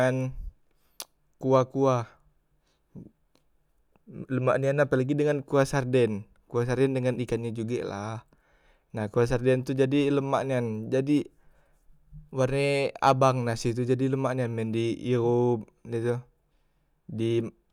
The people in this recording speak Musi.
dengan kuah- kuah e lemak nian apelagi dengan kuah sarden dengan ikan nye juge la, nah kuah sarden tu jadi lemak nian jadi warne abang nasi tu jadi lemak nian men di hiop ye tu